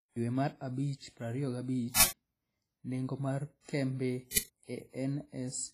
E dwe mar abich 25, nengo mar kembe e NSE